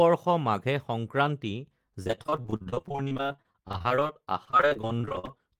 মাঘে সংক্ৰান্তি জেঠত বুদ্ধ পুৰ্ণিমা আহাৰত আষাড়ে গন্দ্ৰ